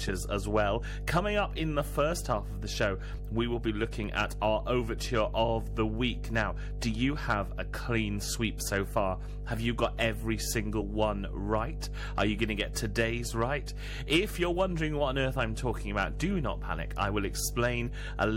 as well. Coming up in the first half of the show, we will be looking at our overture of the week. Now, do you have a clean sweep so far? Have you got every single one right? Are you going to get today's right? If you're wondering what on earth I'm talking about, do not panic. I will explain a